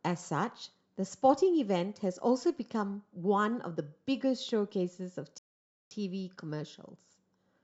as such the sporting event has also become one of the biggest showcases of T V commercials